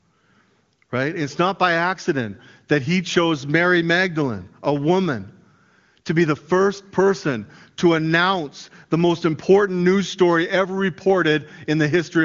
right? It's not by accident that he chose Mary Magdalene, a woman, to be the first person to announce the most important news story ever reported in the history